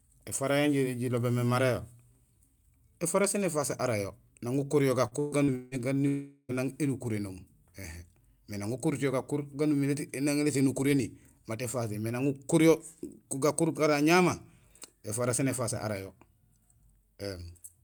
éfara yang yilobé mé mara yo; éfara siin éfaas arayo, nang ukuryo gakuur gaan umimé gaan nang énukurénoom éhé, mé nang ukurut gakur gaan umimé nang léét énukuréni, mat éfasi. Mais nang ukuryo gakur gara añama; éfara siin éfaas arayo éém